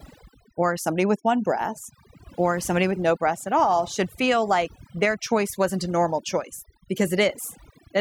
or somebody with one breast or somebody with no breasts at all should feel like their choice wasn't a normal choice because it is. It